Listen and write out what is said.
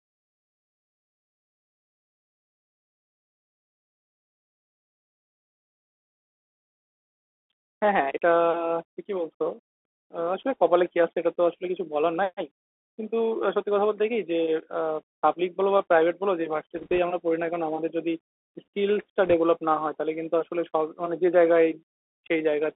হ্যাঁ হ্যাঁ এটা ঠিকই বলছো আহ আসলে কপালে কি আছে এটা তো আসলে কিছু বলার নাই কিন্তু আহ, সত্যি কথা বলতে কি যে পাবলিক বলো বা প্রাইভেট বলো যে ভার্সিটিতেই আমরা পড়ি না কেন আমাদের যদি স্কিলসটা ডেভেলপ না হয় তাহলে কিন্তু আসলে সব মানে যে জায়গায় সেই জায়গাতেই